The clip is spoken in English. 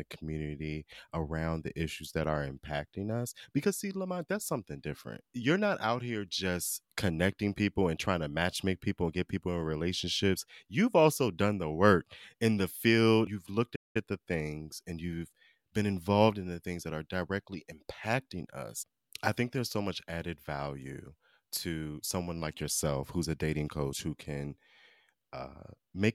community around the issues that are impacting us. Because, see, Lamont, that's something different. You're not out here just connecting people and trying to matchmake people and get people in relationships. You've also done the work in the field, you've looked at the things, and you've been involved in the things that are directly impacting us. I think there's so much added value to someone like yourself who's a dating coach who can uh, make